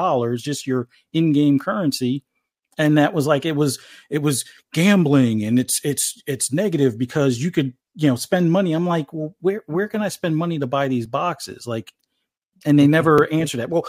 dollars, just your in-game currency. And that was like it was it was gambling and it's it's it's negative because you could, you know, spend money. I'm like, well, where where can I spend money to buy these boxes? Like and they mm-hmm. never answered that. Well,